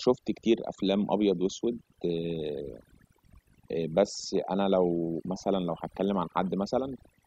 شفت كتير افلام ابيض واسود آه، آه، بس انا لو مثلا لو هتكلم عن حد مثلا